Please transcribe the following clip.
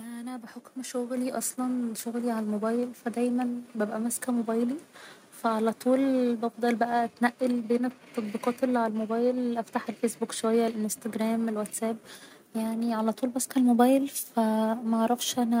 أنا بحكم شغلي أصلا شغلي على الموبايل فدايما ببقى ماسكة موبايلي ف على طول بفضل بقا أتنقل بين التطبيقات اللي على الموبايل افتح الفيسبوك شوية الانستجرام الواتساب يعني على طول ماسكة الموبايل فمعرفش أنا